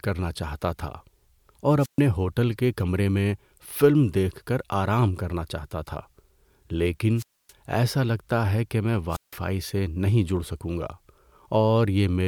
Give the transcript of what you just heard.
کرنا چاہتا تھا اور ہوٹل کے کمرے میں فلم دیکھ کر آرام کرنا چاہتا تھا، لیکن ایسا لگتا ہے کہ میں فائی سے نہیں جڑ سکوں گا، اور یہ میرے